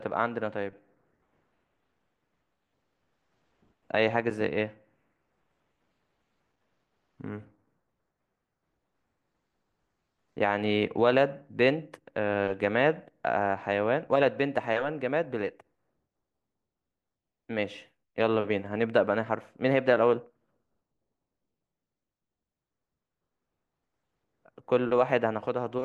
هتبقى عندنا طيب اي حاجة زي ايه مم. يعني ولد بنت آه جماد آه حيوان ولد بنت حيوان جماد بلاد ماشي يلا بينا هنبدأ بأنهي حرف مين هيبدأ الأول كل واحد هناخدها دور